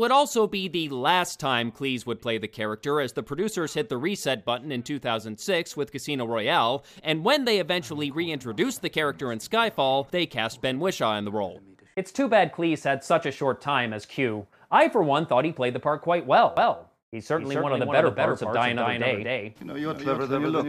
would also be the last time Cleese would play the character as the producers hit the reset button in 2006 with Casino Royale, and when they eventually reintroduced the character in Skyfall, they cast Ben Whishaw in the role. It's too bad Cleese had such a short time as Q. I, for one, thought he played the part quite well. He's certainly one of the better parts of Die Another Day. You know, you're cleverer than you look.